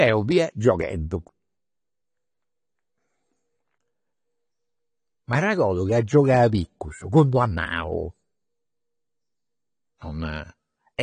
deu fia gioghendu. M'arregodu ca giogau a bicus cun d'una manu, non, e